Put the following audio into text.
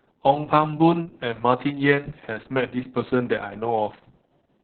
Ong Pang Boon and Martin Yan has met this person that I know of